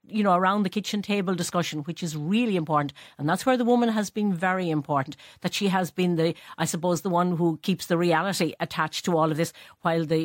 you know, around the kitchen table discussion, which is really important. And that's where the woman has been very important, that she has been the, I suppose, the one who keeps the reality attached to all of this, while the,